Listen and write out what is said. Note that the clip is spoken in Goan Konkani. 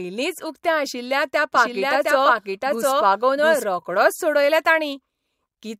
पयलींच उकतें आशिल्ल्या त्या पाकिटाचो घुसपागोंदळ रोखडोच सोडयलो तांणी.